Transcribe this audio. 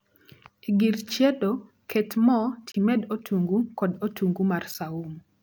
E gir chiedo, ket moo timed otungu kod otungu mar saumu